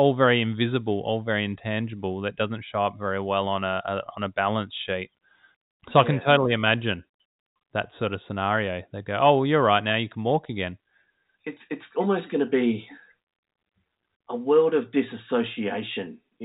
all very invisible, all very intangible. That doesn't show up very well on a, a on a balance sheet. So yeah. I can totally imagine that sort of scenario. They go, "Oh, well, you're right now. You can walk again." It's it's almost going to be a world of disassociation. You